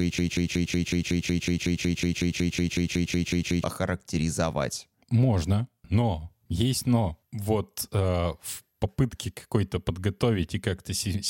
охарактеризовать? Можно, но есть но. Вот э, в попытке какой-то подготовить и как-то